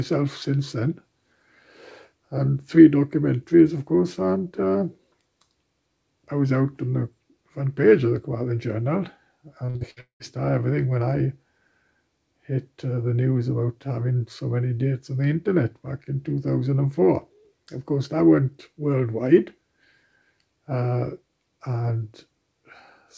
myself since then. And three documentaries, of course, and uh, I was out on the front page of the Koala Journal and Chechista, everything when I hit uh, the news about having so many dates on the internet back in 2004. Of course, that went worldwide uh, and